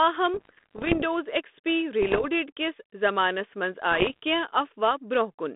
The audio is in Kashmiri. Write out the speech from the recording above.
تاہم، 'ونڈوز ایکس پی ریلوڑڑ' کِس زمانَس منٛز آے کینٛہہ افوا برٛونٛہہ کُن۔